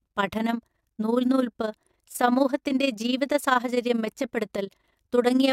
പഠനം, നൂൽനൂൽപ്പ്, സമൂഹത്തിന്റെ ജീവിതസാഹചര്യം മെച്ചപ്പെടുത്തൽ തുടങ്ങിയ